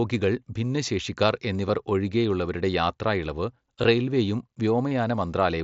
രോഗികൾ, ഭിന്നശേഷിക്കാർ, എന്നിവർ ഒഴികെയുള്ളവരുടെ യാത്രാ ഇളവ് റെയിൽവേയും വ്യോമയാന മന്ത്രാലയവും